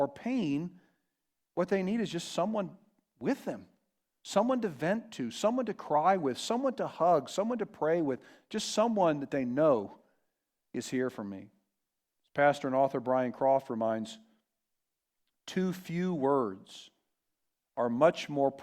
pain, what they need is just someone with them, someone to vent to, someone to cry with, someone to hug, someone to pray with, just someone that they know is here for me. pastor and author Brian Croft reminds, too few words are much more